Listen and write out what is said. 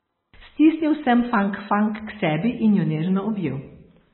Stisnil sem Fangfang k sebi in jo nežno objel.